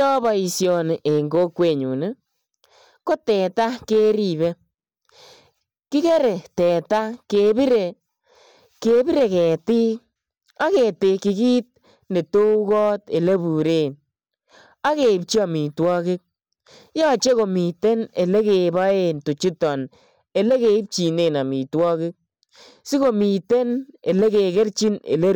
boisioni eng kokwenyun ko teta keripe. Kigere teta kepire ketiik ak ketekyi kit ne to u kot eleburen ak keipchi amitwogik. Yoche komiten elekeboen tuchuton. Elekeipchinen amitwogik, sigomiten yekekerchin elerue.